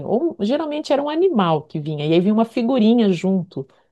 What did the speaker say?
ou geralmente era um animal que vinha, e aí vinha uma figurinha junto.